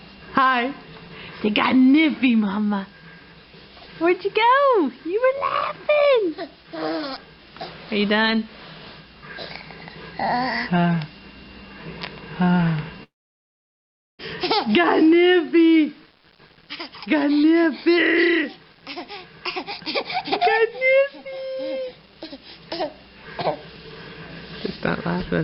Hi. They got Nippy, Mama. Where'd you go? You were laughing. Are you done? Uh, uh. uh. got Nippy. Got Nippy. Got Nippy. Just not laughing